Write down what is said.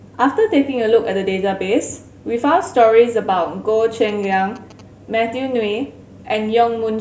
after taking a look at the database we found stories about Goh Cheng Liang Matthew Ngui and Yong Mun